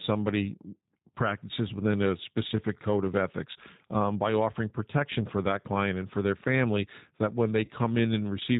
somebody practices within a specific code of ethics um, by offering protection for that client and for their family that when they come in and receive